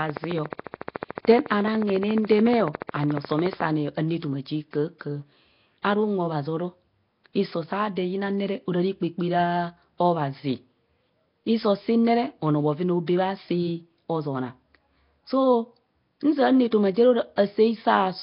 obhazio then anang heneno eme anyi osomesane anu etomoa ja kahak aha are unwe obhazi oro hiso saa doo eyina ne re ora rakpakpari obhazi hiso sin ne re onoo bhove naobee si ho zoo naang so nzia anu etoma jere ora asaa hiso asu